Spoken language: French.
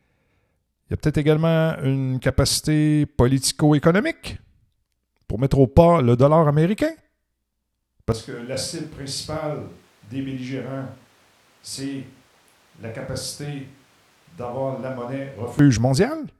Il y a peut-être également une capacité politico-économique pour mettre au pas le dollar américain, parce que la cible principale des belligérants, c'est la capacité d'avoir la monnaie refuge mondiale.